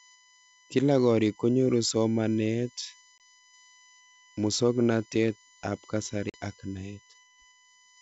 Kila korikkonyoru somanet, musoknatet ab kasari ak naet.